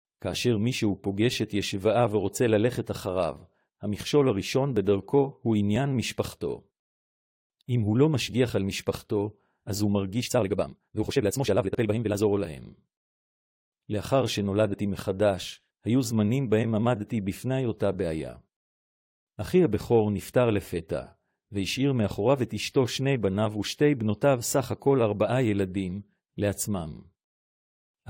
כאשר מישהו פוגש את ישבעה ורוצה ללכת אחריו, המכשול הראשון בדרכו הוא עניין משפחתו. אם הוא לא משגיח על משפחתו, אז הוא מרגיש צער לגבם, והוא חושב לעצמו שעליו לטפל בהם ולעזור להם. לאחר שנולדתי מחדש, היו זמנים בהם עמדתי בפני אותה בעיה. אחי הבכור נפטר לפתע, והשאיר מאחוריו את אשתו שני בניו ושתי בנותיו סך הכל ארבעה ילדים, לעצמם.